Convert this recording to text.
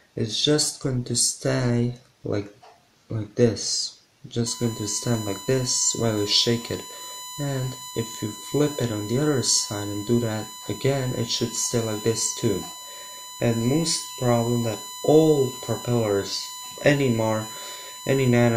it's just going to stay like, like this. Just going to stand like this while you shake it. And if you flip it on the other side and do that again, it should stay like this too. And most problem that all propellers, any more, any nano